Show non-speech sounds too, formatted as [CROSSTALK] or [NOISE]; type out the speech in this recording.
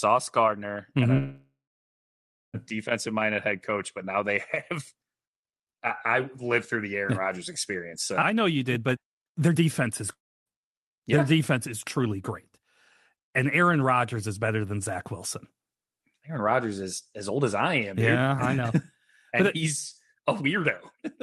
Sauce Gardner mm-hmm. and a mm-hmm. defensive minded head coach, but now they [LAUGHS] have. I, I lived through the Aaron Rodgers experience. So. I know you did, but their defense is Yeah. Their defense is truly great. And Aaron Rodgers is better than Zach Wilson. Aaron Rodgers is as old as I am. Dude. Yeah, I know. [LAUGHS] and he's a weirdo like, [LAUGHS]